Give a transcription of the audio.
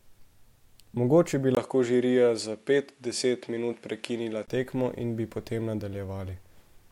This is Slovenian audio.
Mogoče bi lahko žirija za pet, deset minut prekinila tekmo in bi potem nadaljevali.